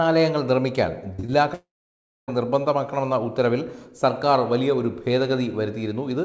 നിർമ്മിക്കാൻ ജില്ലാ നിർബന്ധമാക്കണമെന്ന ഉത്തരവിൽ സർക്കാർ വലിയ ഒരു ഭേദഗതി വരുത്തിയിരുന്നു ഇത്